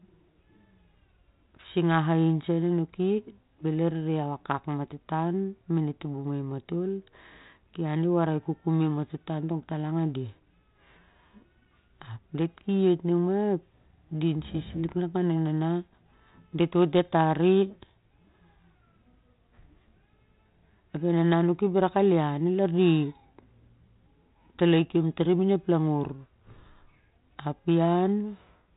singa sen a nuki bel i rere a wakak ma toh tan main e tubum aim matol, ki an i warai kukumi matoh tan tong talang a deh diat ki yet ning ma a din sis lik nak ngan e nana diat wot diat tar i ap e nana nuki bel i rak el ian i lar i toloi kiom tari main ep langur.